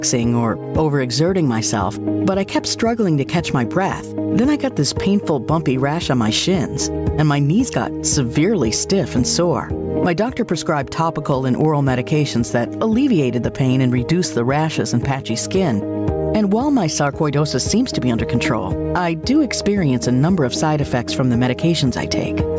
or overexerting myself, but I kept struggling to catch my breath. Then I got this painful, bumpy rash on my shins, and my knees got severely stiff and sore. My doctor prescribed topical and oral medications that alleviated the pain and reduced the rashes and patchy skin, and while my sarcoidosis seems to be under control, I do experience a number of side effects from the medications I take.